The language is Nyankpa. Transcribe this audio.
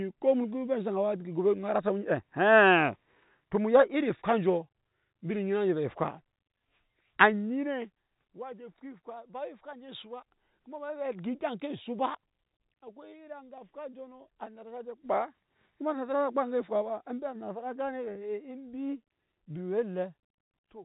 onyi ko mu no ko munu kure enshan ga wea disi go ve nara sa mu onyi to emu ya iri efwa joo embi ne nyina enje vɛɛ efwa anyi ne wa te fwa efwa ba wai efwa osu ba kuma ba wai a jɛ gya egya oke osu ba akwai iri anga fwa anjɔɔ nɔ anasara sa je kpaa kuma anasara sa je kpaa kuma anasara sa kpaa efwa ba a gane kpaa na